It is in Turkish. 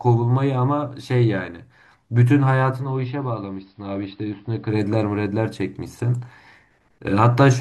kovulmayı ama şey yani bütün hayatını o işe bağlamışsın abi işte üstüne krediler mrediler çekmişsin. Ee, hatta